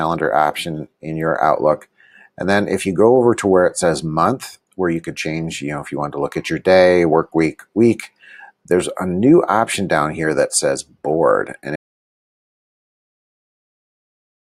calendar option in your Outlook. And then if you go over to where it says month, where you could change, you know, if you want to look at your day, work week, week, there's a new option down here that says board. And create